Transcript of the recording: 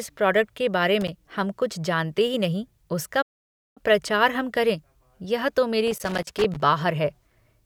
Product के बारे में हम कुछ जानते ही नहीं उसका प्रचार हम करें, यह तो मेरी समझ के बाहर है।